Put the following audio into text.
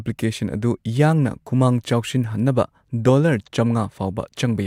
application ꯑꯗꯨ ꯌꯥꯡꯅ ꯈꯨꯃꯥꯡ ꯆꯥꯎꯁꯤꯟꯍꯟꯅꯕ ꯗꯣꯂꯔ ꯆꯝꯉꯥ ꯐꯥꯎꯕ ꯆꯪꯕ